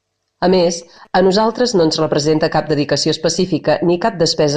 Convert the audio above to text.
A més, a nosaltres no ens representa cap dedicació específica ni cap despesa